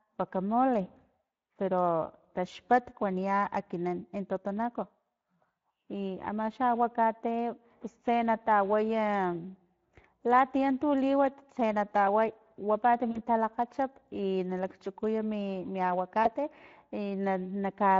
wakamole pero taxpat waniya akinan en totonaco i ama xa aguacate pus tse na tawaya latiya tu liwat tse na taway wapat min talakgachup i na lakchukuya mi- mi aguacate i na kalak